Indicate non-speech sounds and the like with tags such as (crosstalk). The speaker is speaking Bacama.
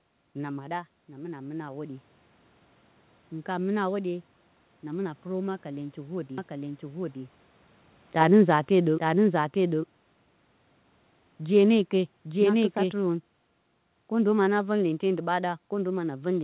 na maɗa, na mɨna a hwoɗye. hɨn ka mɨna a hwoɗye, na mɨna pɨrǝ umwa ka lyentɨ hwode. Taa dɨ nza te ɗǝng. Je ne ke, na kɨsa tɨrǝn (unintelligible) ndo ma na vǝn lyente ndi ɓa ɗa. (unintelligible) ndo ma na vǝn